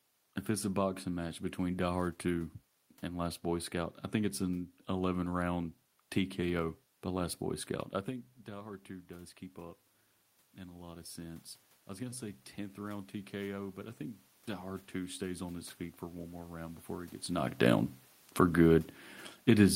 if it's a boxing match between Die Hard Two and Last Boy Scout, I think it's an eleven round TKO by Last Boy Scout. I think Die Hard Two does keep up in a lot of sense. I was gonna say tenth round TKO, but I think Die Hard Two stays on his feet for one more round before he gets knocked down for good. It is